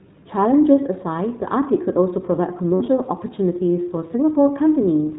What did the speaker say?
challenges aside the Arctic could also provide commercial opportunities for Singapore companies